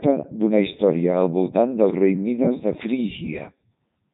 d'una història al voltant del rei Mides de Frígia.